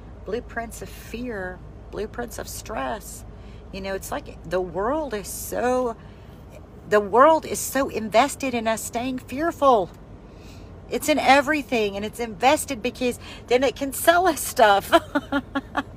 blueprints of fear, blueprints of stress. You know, it's like the world is so the world is so invested in us staying fearful. It's in everything and it's invested because then it can sell us stuff.